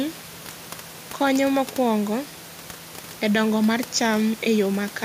konyo mokwongo, e dongo mar cham e yoo